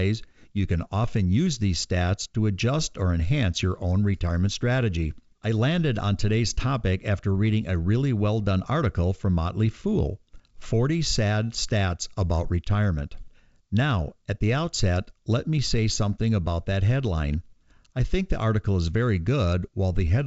you can often use these stats to adjust or enhance your own retirement strategy. I landed on today's topic after reading a really well done article from Motley Fool 40 Sad Stats About Retirement. Now, at the outset, let me say something about that headline. I think the article is very good, while the